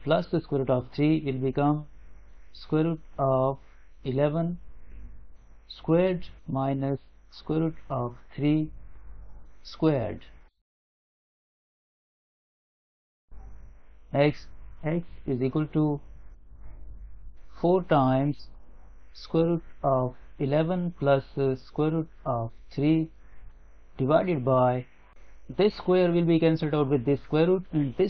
plus the square root of 3 will become square root of 11 squared minus square root of 3 squared X x is equal to 4 times square root of 11 plus square root of 3 divided by this square will be cancelled out with this square root and this